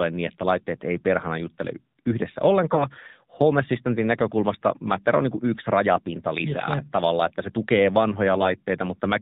ole niin, että laitteet ei perhana juttele yhdessä ollenkaan. Home Assistantin näkökulmasta Matter on niin kuin yksi rajapinta lisää Just tavallaan, että se tukee vanhoja laitteita, mutta